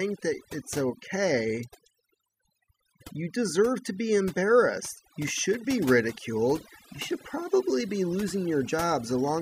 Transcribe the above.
that it's okay, you deserve to be embarrassed. You should be ridiculed. You should probably be losing your jobs along